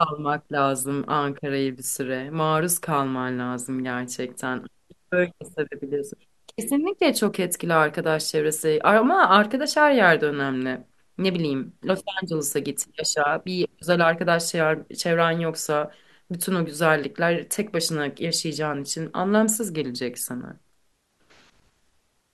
kalmak lazım Ankara'yı bir süre. Maruz kalman lazım gerçekten. Böyle sevebiliyorsun. Kesinlikle çok etkili arkadaş çevresi. Ama arkadaş her yerde önemli. Ne bileyim, Los Angeles'a git, yaşa. Bir güzel arkadaş çev- çevren yoksa bütün o güzellikler tek başına yaşayacağın için anlamsız gelecek sana.